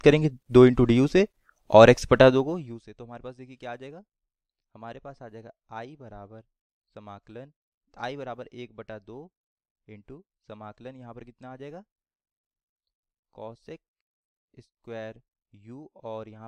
करेंगे दो into D you से और एक्स बटा दो को यू से तो हमारे पास देखिए क्या आ जाएगा हमारे पास आ जाएगा आई बराबर समाकलन आई बराबर एक बटा दो इंटू समाकलन यहाँ पर कितना आ जाएगा कौशिक स्क्वायर u और यहाँ